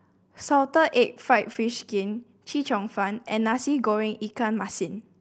Salted Egg fried fish skin Chee Cheong Fun and Nasi Goreng Ikan Masin